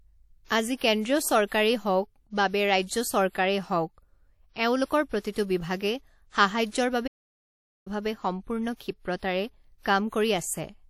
আজি কেন্দ্ৰীয় চৰকাৰেই হওক বাবে ৰাজ্য চৰকাৰেই হওক, এওঁলোকৰ প্ৰতিটো বিভাগে সাহায্যৰ বাবে ঐক্যৱদ্ধভাৱে সম্পূৰ্ণ ক্ষীপ্ৰতাৰে কাম কৰি আছে।